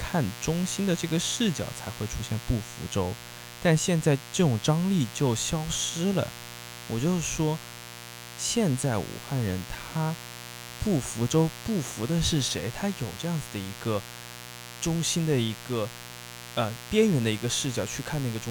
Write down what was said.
看中心的这个视角才会出现不服周，但现在这种张力就消失了。我就是说，现在武汉人他不服周不服的是谁？他有这样子的一个中心的一个呃边缘的一个视角去看那个中